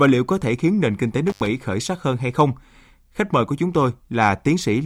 và liệu có thể khiến nền kinh tế nước Mỹ khởi sắc hơn hay không? Khách mời của chúng tôi là tiến sĩ